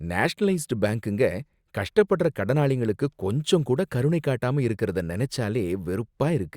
Nationalised பேங்குங்க கஷ்டப்படுற கடனாளிங்களுக்கு கொஞ்சம் கூட கருணை காட்டாம இருக்குறத நெனைச்சாலே வெறுப்பா இருக்கு.